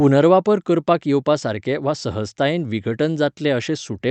पुनर्वापर करपाक येवपा सारके वा सहजतायेन विघटन जातलेअशे सुटे